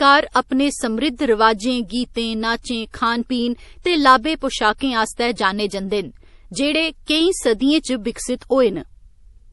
अपने समृद्ध रवाजें, गीतें, नाचें, खान पीन ते लाबे पशाकें आस्तै जाने जंदे न, जेह्‌‌ड़े केईं सदियें च विकसत होए न।